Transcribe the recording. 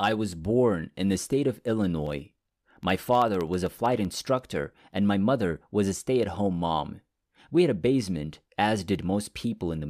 I was born in the state of Illinois. My father was a flight instructor, and my mother was a stay at home mom. We had a basement, as did most people in the